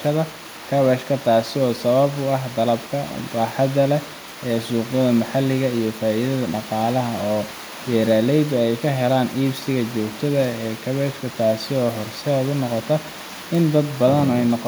kaabashka taasoo sabab u ah dalabka baaxadda leh ee suuqyada maxalliga ah iyo faa’iidada dhaqaalaha oo ay beeraleydu ka helaan iibsiga joogtada ah ee kaabashka taasoo horseed u noqotay in dad badan ay ku